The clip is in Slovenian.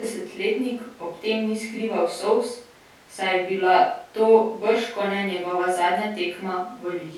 Triintridesetletnik ob tem ni skrival solz, saj je bila to bržkone njegova zadnja tekma v ligi